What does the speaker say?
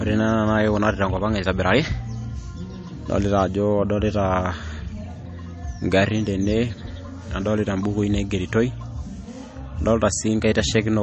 ore naa ena kikunari tenkop ang aitobirari idolita ajo idolita ingarrin tene nadolita imbukui naigeritoi adolta sii inkaitashekinok